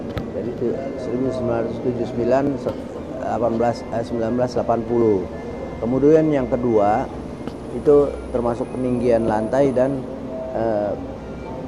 jadi 1979 18 eh, 1980. Kemudian yang kedua itu termasuk peninggian lantai dan eh,